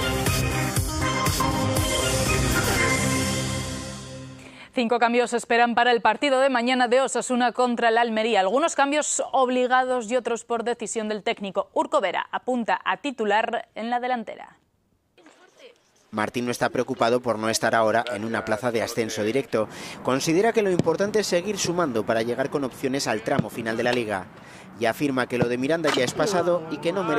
Cinco cambios esperan para el partido de mañana de Osasuna contra la Almería. Algunos cambios obligados y otros por decisión del técnico. Urco Vera apunta a titular en la delantera. Martín no está preocupado por no estar ahora en una plaza de ascenso directo. Considera que lo importante es seguir sumando para llegar con opciones al tramo final de la liga. Y afirma que lo de Miranda ya es pasado y que no